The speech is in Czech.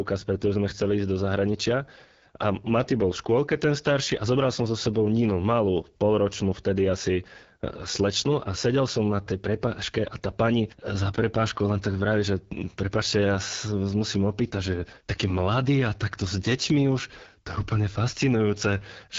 preukaz, pretože sme chceli ísť do zahraničia. A Mati bol v škôlke ten starší a zobral som so sebou Ninu, malú, polročnú vtedy asi e, slečnu a sedel som na tej prepáške a tá pani za prepáškou len tak vraví, že prepášte, ja musím opýtať, že taký mladý a takto s deťmi už, to je úplne fascinujúce, že